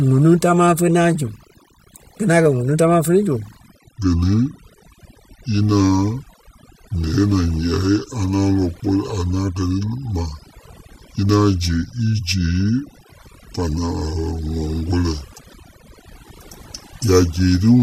ŋ̀unuu támaa fé ŋaŋ zu. Gɛ ŋaŋ gɛ ŋ̀unuu tamaa fé zu gɛ ni í ŋaŋ lɛ́ɛ naa ǹyai a ŋaŋ lɔ kpɔ́ ti a ŋaŋ kɛ́ ti ma, í ŋaŋ ziɣe í zee bana- ŋɔŋ kɔlɛ. Ya zee ti